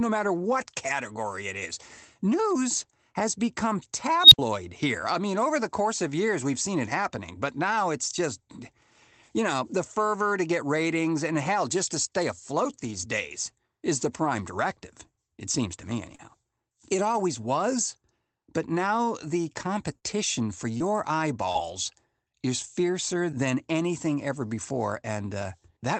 no matter what category it is. News has become tabloid here. I mean, over the course of years, we've seen it happening, but now it's just, you know, the fervor to get ratings and hell, just to stay afloat these days is the prime directive. It seems to me, anyhow. It always was, but now the competition for your eyeballs is fiercer than anything ever before, and uh, that